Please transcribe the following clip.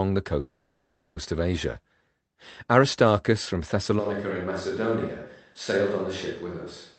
the coast of Asia. Aristarchus from Thessalonica in Macedonia sailed on the ship with us. The